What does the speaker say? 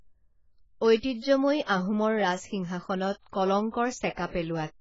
ঐতিহ্যময়ী আহোমৰ ৰাজসিংহাসনত কলংকৰ চেকা পেলোৱাত